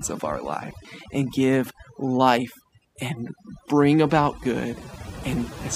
of our life and give life and bring about good and